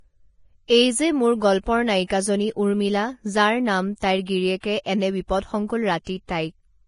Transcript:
এই যে মোৰ গল্পৰ নায়িকাজনী উৰ্মিলা যাৰ নাম তাইৰ গিৰীয়েকে এনে বিপদসংকুল ৰাতি তাইক